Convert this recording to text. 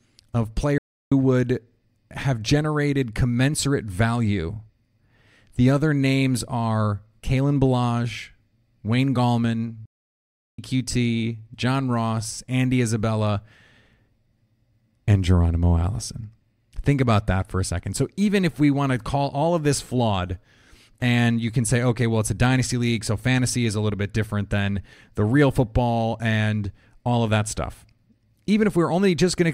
of players who would have generated commensurate value, the other names are Kalen Ballage, Wayne Gallman, Coutee, John Ross, Andy Isabella, and Geronimo Allison. Think about that for a second. So even if we want to call all of this flawed, and you can say, okay, well, it's a dynasty league, so fantasy is a little bit different than the real football and all of that stuff even if we are only just going to